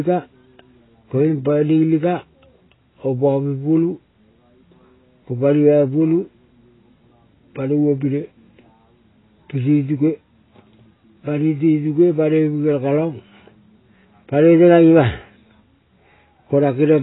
iluga koiung paili iluga opa pi polu palima polu, paloi opine piti tuke bani ti tuke banoi pikel. Galon panoi tenang ima-a, ko nang keniong